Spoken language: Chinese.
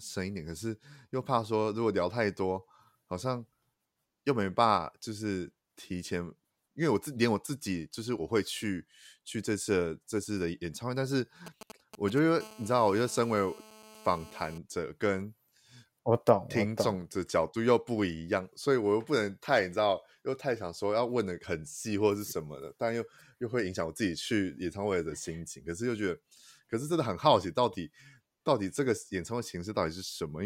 深一点，可是又怕说如果聊太多，好像又没办法，就是提前，因为我自连我自己就是我会去去这次这次的演唱会，但是我因为你知道，我就身为访谈者跟。我懂，听众的角度又不一样，所以我又不能太，你知道，又太想说要问的很细或者是什么的，但又又会影响我自己去演唱会的心情。可是又觉得，可是真的很好奇，到底到底这个演唱会形式到底是什么？